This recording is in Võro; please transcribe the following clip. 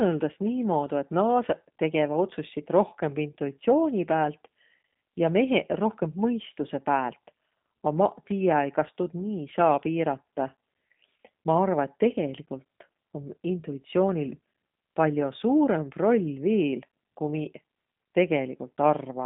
kõnõldas niimoodu, et naasõq tegeväq otsussit rohkõmb intuitsiooni päält ja meheq rohkõmb mõistusõ päält, a maq tiiä-äi, kas tuud nii saa piirata. Ma arva, et tegeligult om intuitsioonil pall'o suurõmb rool viil, ku miiq tegeligult arvamiq.